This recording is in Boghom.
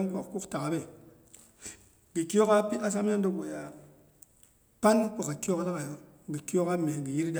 ko gɨ kuk ki